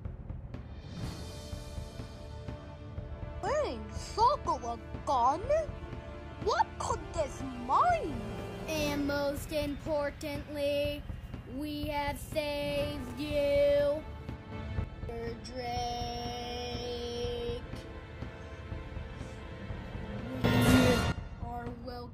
Burning circle gun? What could this mean? And most importantly, we have saved you. Drake. We are